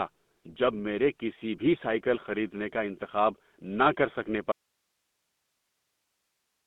جب میرے کسی بھی سائیکل خریدنے کا انتخاب نہ کر سکنے پر